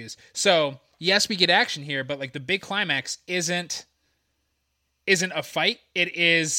So yes, we get action here, but like the big climax isn't isn't a fight. It is